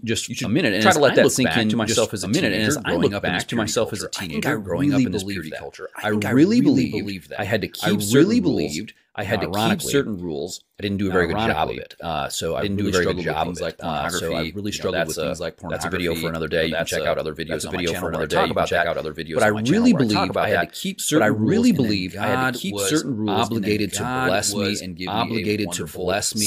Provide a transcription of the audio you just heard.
you should try to let that sink in just a minute. And as I look back to myself as a teenager growing up in this purity culture, I think I really believed that. I really believed I had to keep certain rules. Now, ironically, I didn't do a very good job of it. Uh, so I really struggled with things like pornography. You know, that's a that's a video for another day. You can check out other videos on my channel where I talk about that but I really believed I had to keep certain rules and then God was obligated to bless